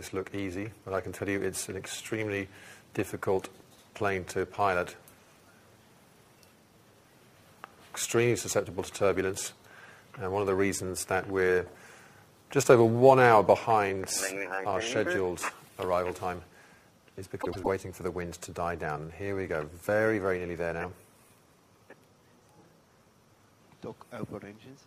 this look easy, but I can tell you it's an extremely difficult plane to pilot. Extremely susceptible to turbulence. And one of the reasons that we're just over one hour behind our scheduled arrival time is because we're waiting for the wind to die down. And here we go, very, very nearly there now. Dock open uh, engines.